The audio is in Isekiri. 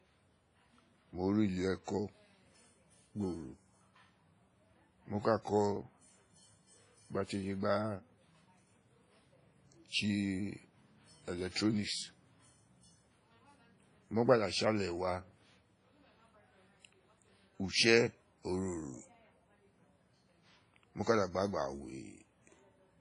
mo re ulieko kporo mo ka ko̦ gba te tse gba tse electronic mo gba da tsiale wa utse ororo mo ka da gba gbaa wi